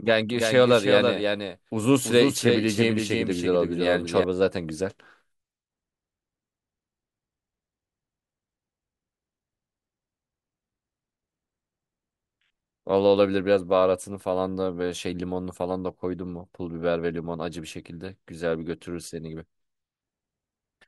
Yani ge- şey olur yani uzun süre içebileceğim bir şekilde güzel olabilir. Yani çorba zaten güzel. Valla olabilir biraz baharatını falan da böyle şey limonunu falan da koydun mu? Pul biber ve limon acı bir şekilde güzel bir götürür seni gibi.